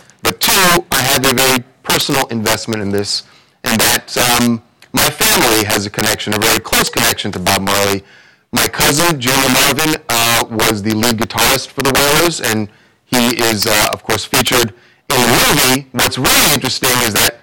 but two, I have a very personal investment in this, and that um, my family has a connection, a very close connection to Bob Marley. My cousin, Junior Marvin, uh, was the lead guitarist for the Wailers, and he is, uh, of course, featured in the movie. What's really interesting is that